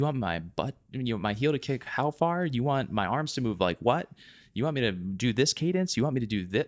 want my butt, you want my heel to kick how far? You want my arms to move like what? You want me to do this cadence? You want me to do this?